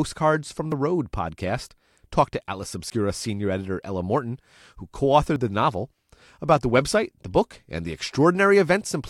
Postcards from the Road podcast talked to Atlas Obscura senior editor Ella Morton, who co authored the novel, about the website, the book, and the extraordinary events and